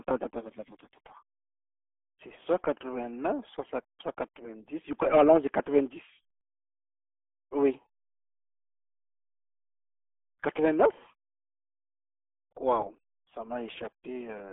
attends, attends, attends, attends, attends, attends. attends. C'est soit 89, soit, ça- soit 90. Je crois- Allons-y, dix Oui. quatre-vingt-neuf. Waouh, ça m'a échappé euh,